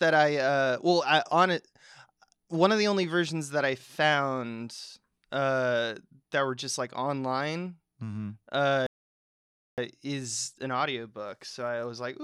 that I, uh, well, I, on it, one of the only versions that I found uh, that were just like online mm-hmm. uh, is an audiobook. So I was like,